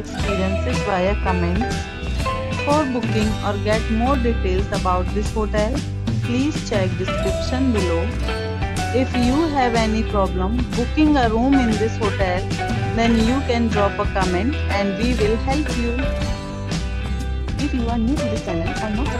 experiences via comments. For booking or get more details about this hotel, please check description below. If you have any problem booking a room in this hotel, then you can drop a comment and we will help you. If you are new to this